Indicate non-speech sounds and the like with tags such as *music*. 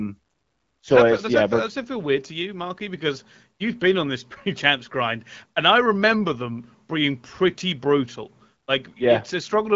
so does that, does, yeah, that, but... does that feel weird to you, Marky? Because you've been on this *laughs* pre-champs grind, and I remember them being pretty brutal. Like yeah. it's a struggle to